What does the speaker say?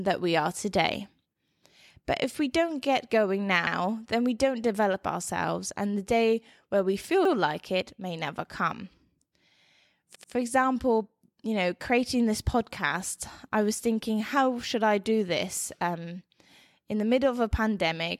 that we are today. But if we don't get going now, then we don't develop ourselves, and the day where we feel like it may never come. For example, you know, creating this podcast, I was thinking, how should I do this um, in the middle of a pandemic?